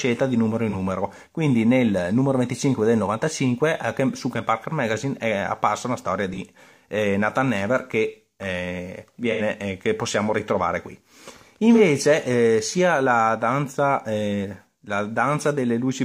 scelta di numero in numero. Quindi nel numero 25 del 95 eh, Ken, su Ken Parker Magazine è apparsa una storia di eh, Nathan Never che, eh, viene, eh, che possiamo ritrovare qui. Invece, eh, sia la danza, eh, la danza, delle luci